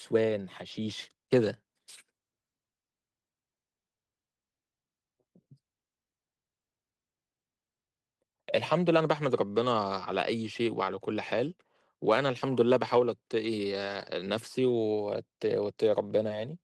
نسوان حشيش كده الحمد لله انا بحمد ربنا على اي شيء وعلى كل حال وانا الحمد لله بحاول اتقي آه، نفسي وأت- واتقي ربنا يعني